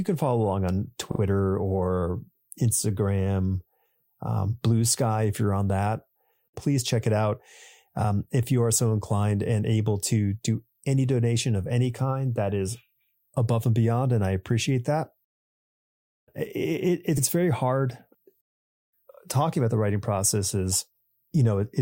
can follow along on Twitter or Instagram um, Blue Sky, if you're on that, please check it out. Um, if you are so inclined and able to do any donation of any kind, that is above and beyond, and I appreciate that. It, it, it's very hard talking about the writing process. Is you know, it, it's